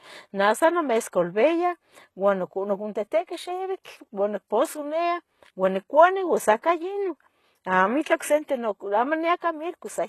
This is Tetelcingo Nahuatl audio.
neh sa nonescolbia, ua nocontihtiqui xibitl ua nicposonia au nicuni ua sa ica yeh ino, amo itla ocsente, nuc amo niah cah mierco, sa